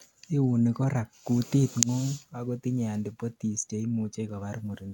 iuni korak gutitngung akotinyei antibodies cheimujei kobar murindo